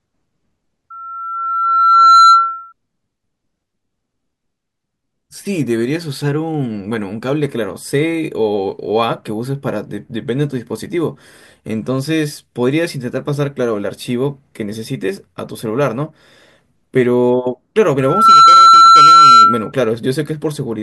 Sí, deberías usar un, bueno, un cable, claro, C o, o A que uses para, de- depende de tu dispositivo. Entonces, podrías intentar pasar, claro, el archivo que necesites a tu celular, ¿no? Pero, claro, pero vamos a enfocarnos ahorita también en, bueno, claro, yo sé que es por seguridad,